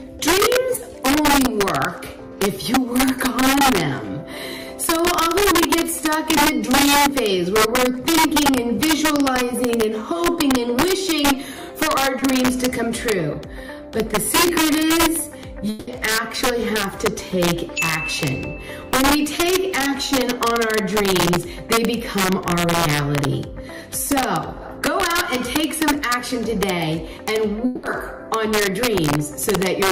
Dreams only work if you work on them. So often we get stuck in the dream phase where we're thinking and visualizing and hoping and wishing for our dreams to come true. But the secret is you actually have to take action. When we take action on our dreams, they become our reality. So, Go out and take some action today and work on your dreams so that your